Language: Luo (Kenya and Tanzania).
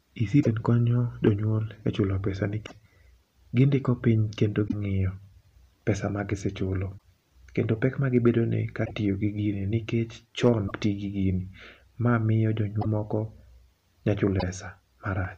E-citizen konyo jonyuol e chulo pesa nikech gindiko piny kendo ginyang'iyo pesa magisechulo. Kendo pek magibedo ni kakitiyo gi gini nikech chon ti gi gini. Ma miyo jonyuol moko nyachule pesa marach.